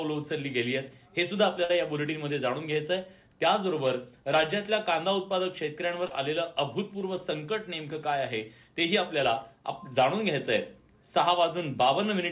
उचलली गेली आहेत हे सुद्धा आपल्याला या बुलेटिनमध्ये जाणून घ्यायचं आहे त्याचबरोबर राज्यातल्या कांदा उत्पादक शेतकऱ्यांवर आलेलं अभूतपूर्व संकट नेमकं काय आहे तेही आपल्याला जाणून घ्यायचं आहे सहा वाजून बावन्न